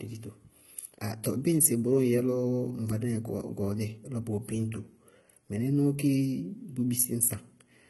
di dito. Aah too bíɩ ŋsɩ bʋrʋʋ ŋyɛ lɔ ŋ vanɩŋɛ wɛ biñto, ŋ vanɩŋɛ gɔɔdíɩ, lɔ bʋ wɛ biñto, mɩnɛ nɔɔ kéé bʋʋ bisí ñ saŋ